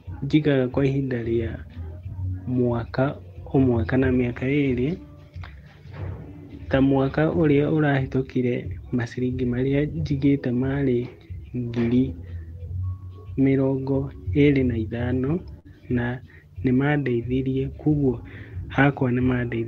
njigaga kwa ihinda rĩa mwaka ũmwe kana mĩaka ĩrĩ. Ta mwaka ũrĩa ũrahĩtũkire, maciringi marĩa njigĩte marĩ ngiri mĩrongo ĩrĩ na ithano na nĩmandeithirie. Kuoguo hakwa nĩmandeithĩtie